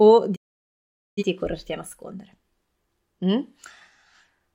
o di e correrti a nascondere. Mm?